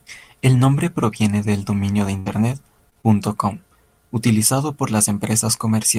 El nombre proviene del dominio de internet ".com", utilizado por las empresas comerciales.